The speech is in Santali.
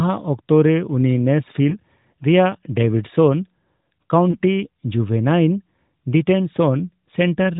ᱱᱟᱦᱟᱜ ᱚᱠᱛᱚᱨᱮ ᱩᱱᱤ ᱱᱮᱥᱵᱷᱤᱞ ᱨᱮᱭᱟᱜ Davidson county juvenile detention centre